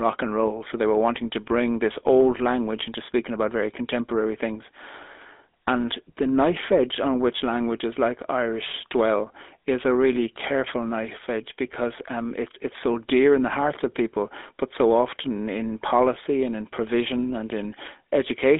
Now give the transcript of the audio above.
rock and roll. So they were wanting to bring this old language into speaking about very contemporary things. And the knife edge on which languages like Irish dwell is a really careful knife edge because um, it, it's so dear in the hearts of people, but so often in policy and in provision and in education